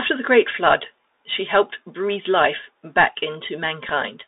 After the Great Flood, she helped "breathe life" back into mankind.